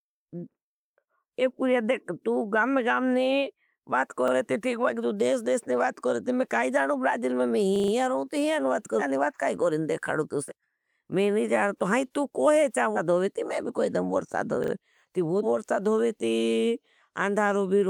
पूरीया देख तू गाम में गाम नहीं बात करेती, ठीक बात करेती, तू देश देश नहीं बात करेती, मैं काई जानू ब्रादिल में मैं ही आ रहू, तीही आ नवाद करू, चा नवाद काई करें, देख हाड़ू तूसे। हाई तू कोहे जा वर्साद हो वेती, मैं भी कोहे जा वर्साद हो वेती, ती वदू वर्साद हो वेती, अंधारों भी